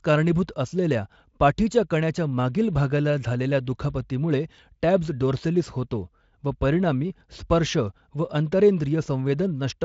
कारणीभूत असलेल्या पाठीच्या कण्याच्या मागील भागाला झालेल्या दुखापतीमुळे टॅब्स डोर्सॅलिस होतो व परिणामी स्पर्श व अंतरेंद्रिय संवेदन नष्ट